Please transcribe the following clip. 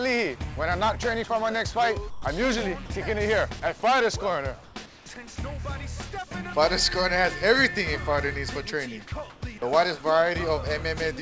Kalihi. When I'm not training for my next fight, I'm usually kicking it here at Fighters Corner. Fighters Corner has everything a fighter needs for training. The widest variety of MMA